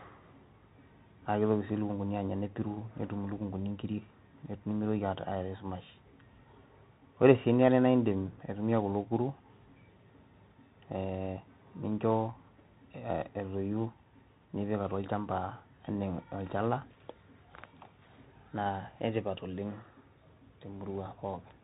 naa kitoki sii iluknkuni anya nepiru netum ilunkuni nkiri, nimitoki ae esumash. ore sii eniare naa idim aitumia kulo kuru ninco etuyu, nipik atua olchampa anaa olchala naa ene tipat oleng temurua pookin.